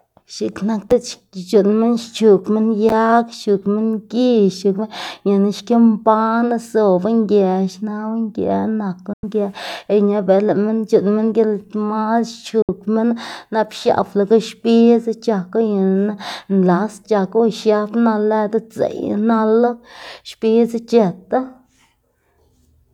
x̱iꞌk nak diꞌt c̲h̲uꞌnn minn xchug minn yag xchug minn gix xchug minn ñana xki mbanu zobu ngë xnawu, ngë naku ngë y ña bela lëꞌ minn c̲h̲uꞌnn minn gilmal xchug minnu nap xiablu ga xbidzu c̲h̲aku ñana nlas c̲h̲aku o xiab nal lëdu dzeꞌy nalu xbidzu c̲h̲ëtu.